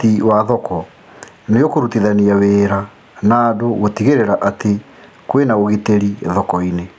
wa thoko nĩũkũrutithania wĩra na andũ gũtigĩrĩra atĩ kwĩna ugitĩri thoko-inĩ